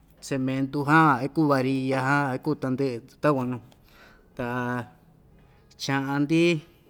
cementu jan iku varia jan iku tandɨ'ɨ takuan nuu ta cha'an‑ndi